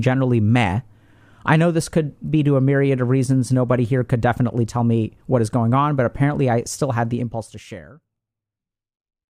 generally meh. I know this could be to a myriad of reasons. Nobody here could definitely tell me what is going on, but apparently, I still had the impulse to share.